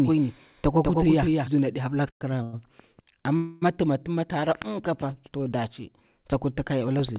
ƙwani takwa kutir yah ɓizimiddi hablah karawa. Amah tima mahara ah ka pal toh dashi, tak kutika yah brzirn,